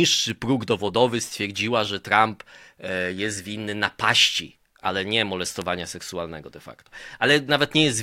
niższy próg dowodowy, stwierdziła, że Trump y, jest winny napaści, ale nie molestowania seksualnego de facto. Ale nawet nie jest